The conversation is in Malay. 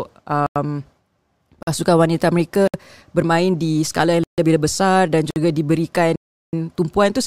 um, pasukan wanita mereka bermain di skala yang lebih besar dan juga diberikan tumpuan tu